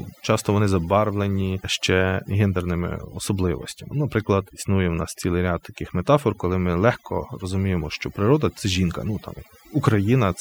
часто вони забарвлені ще гендерними особливостями. Наприклад, існує в нас цілий ряд таких метафор, коли ми легко розуміємо, що природа це жінка. Ну там як Україна це